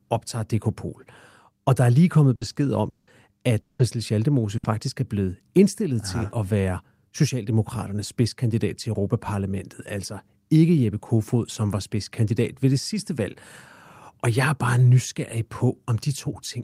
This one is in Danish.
optager Dekopol. Og der er lige kommet besked om, at Christel Schaldemose faktisk er blevet indstillet Aha. til at være Socialdemokraternes spidskandidat til Europaparlamentet. Altså ikke Jeppe Kofod, som var spidskandidat ved det sidste valg. Og jeg er bare nysgerrig på, om de to ting